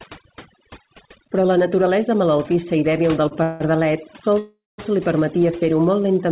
Però la naturalesa malaltissa i dèbil del pardalet sols li permetia fer-ho molt lentament.